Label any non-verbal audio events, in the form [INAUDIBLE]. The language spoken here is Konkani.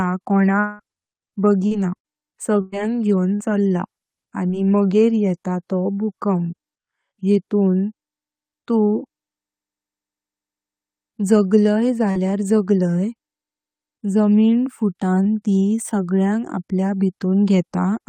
ता कोनाक बगीतां सगळ्यांग घ्येवन चल्ला आनी मगेर येता तो भूकंप येतूं तूं [HESITATION] जागलां जर जागलां जामिन फुटां ती सगळ्यांग आपल्यां भीतून घेतां